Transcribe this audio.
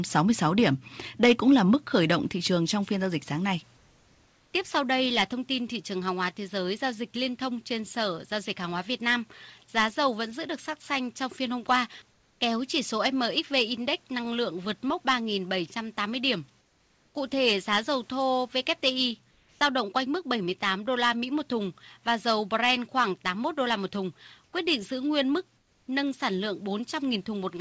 366 điểm. Đây cũng là mức khởi động thị trường trong phiên giao dịch sáng nay. Tiếp sau đây là thông tin thị trường hàng hóa thế giới giao dịch liên thông trên sở giao dịch hàng hóa Việt Nam. Giá dầu vẫn giữ được sắc xanh trong phiên hôm qua, kéo chỉ số MXV Index năng lượng vượt mốc 3.780 điểm. Cụ thể, giá dầu thô WTI dao động quanh mức 78 đô la Mỹ một thùng và dầu Brent khoảng 81 đô la một thùng, quyết định giữ nguyên mức nâng sản lượng 400.000 thùng một